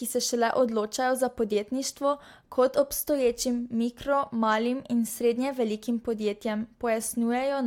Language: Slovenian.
ki se šele odločajo za podjetništvo, kot obstoječim mikro, malim in srednje velikim podjetjem, pojasnjujejo